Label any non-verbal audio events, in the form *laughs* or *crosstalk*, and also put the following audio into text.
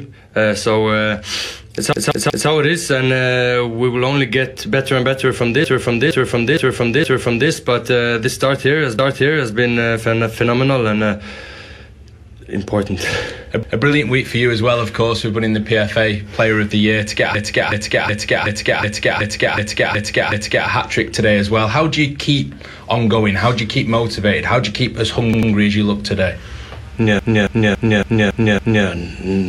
Uh, so uh, it's how it is, and uh, we will only get better and better from this. But this start here has been phen- phenomenal and important. *laughs* A brilliant week for you as well, of course, with winning the PFA Player of the Year to get a hat trick today as well. How do you keep on going? How do you keep motivated? How do you keep as hungry as you look today? Yeah, no